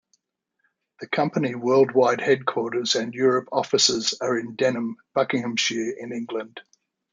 The company worldwide headquarters and Europe offices are in Denham, Buckinghamshire in England.